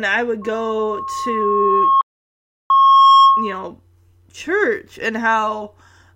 I would go to, you know, church and how